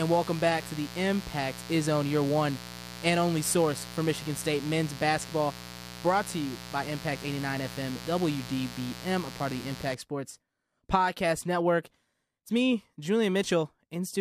and welcome back to the Impact Izzone Your One and Only Source for Michigan State Men's Basketball, brought to you by Impact 89 FM WDBM, a part of the Impact Sports Podcast Network. It's me, Julian Mitchell, in